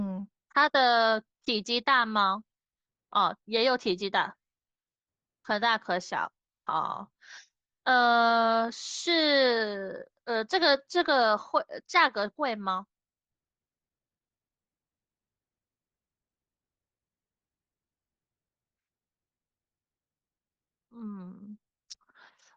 嗯，它的体积大吗？哦，也有体积大，可大可小。哦，呃，是，呃，这个这个会价格贵吗？嗯，